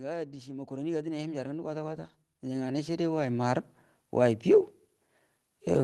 ga, dəcie go makaroniga dənay hiemju rə ngəndə kwata kwata dənay nganay sudə way mahar, way fəyaw, yayu